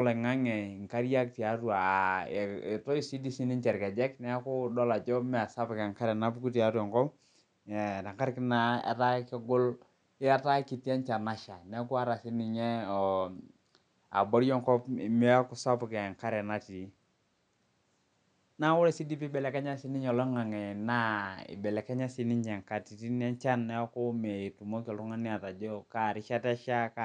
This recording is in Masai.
oloing'ang'e inkariak tiatua ah etoyu si di ninche irkejek, neeku idol ajo mesapuk enkare napuku tiatua enkop, tenkaraki naa etaa kegol etaa kiti enchan nasha. Neeku ata sininye abori enkop meeku sapuk enkare natii. Na ore si di pibelekenya sinye oloing'ang'e naa, ibelekenya sininye nkatitin enchan neku mitumoki oltung'ani atayio kaa rishata esha, kaa